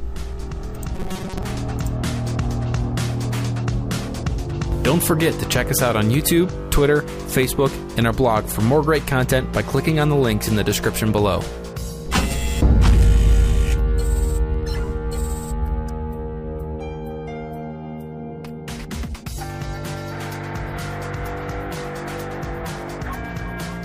Don't forget to check us out on YouTube, Twitter, Facebook, and our blog for more great content by clicking on the links in the description below.